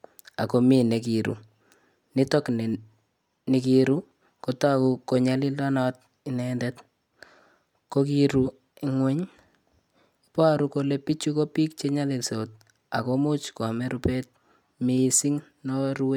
akomii nekiruu nitoni nekiruu kotogu kole nyalulenot inendet kogiru ing'weng' iporu kole pichu ko piik Che nyalilsot ako much koame rupet mising' no ruey.